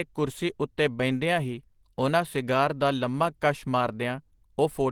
ਕੁਰਸੀ ਉਤੇ ਬਹਿੰਦਿਆਂ ਹੀ ਉਹਨਾਂ ਸਿਗਾਰ ਦਾ ਲੰਮਾ ਕੱਸ਼ ਮਾਰਦਿਆਂ ਉਹ